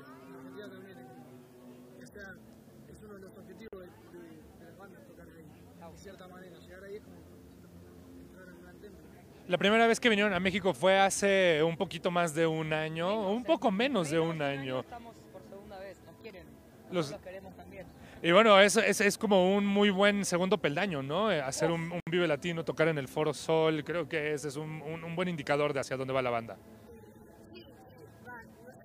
y la también es, o sea, es uno de los objetivos de, de, de las bandas tocar ahí, de cierta manera, llegar ahí es como entrar en un gran templo. La primera vez que vinieron a México fue hace un poquito más de un año, menos, un poco menos de un este año. Estamos por segunda vez, nos quieren. Y bueno, es, es, es, como un muy buen segundo peldaño, ¿no? Eh, hacer un, Vive Latino, tocar en el Foro Sol, creo que ese es un, un, buen indicador de hacia dónde va la banda.